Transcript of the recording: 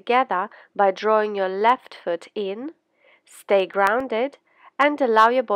together by drawing your left foot in, stay grounded and allow your